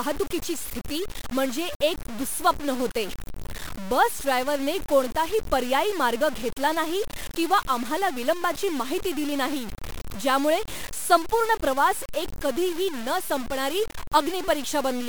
वाहतुकीची स्थिती म्हणजे एक दुःस्वप्न होते. बस ड्रायव्हरने कोणताही पर्यायी मार्ग घेतला नाही किंवा आम्हाला विलंबाची माहिती दिली नाही, ज्यामुळे संपूर्ण प्रवास एक कधीही न संपणारी अग्निपरीक्षा बनली!